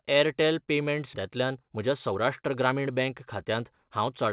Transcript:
Airtel payments खात्यांतल्यान म्हज्या सौराष्ट्र ग्रामीण बँक खात्यांत हांव